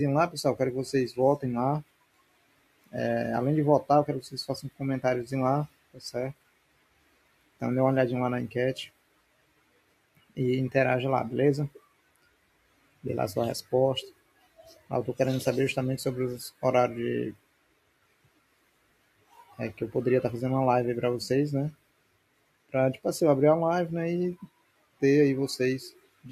lá, pessoal. Quero que vocês votem lá. É, além de votar, eu quero que vocês façam um comentáriozinho lá, tá certo? Então dê uma olhadinha lá na enquete. E interaja lá, beleza? Dê lá sua resposta. Ah, eu tô querendo saber justamente sobre os horários de... É que eu poderia estar tá fazendo uma live para vocês, né? Pra, tipo assim, eu abrir a live, né? E ter aí vocês